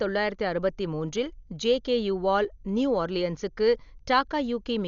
தொள்ளாயிரத்து அறுபத்து மூன்றில் ஜேகேயூவால் நியூ ஓர்லியன்ஸுக்கு டகா யுகி